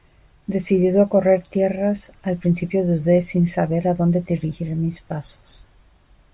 decidido a correr tierras, al principio dudé sin saber a dónde dirigir mis pasos: